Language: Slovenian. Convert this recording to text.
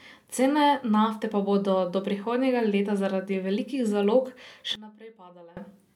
Cene nafte pa bodo do prihodnjega leta zaradi velikih zalog še naprej padale.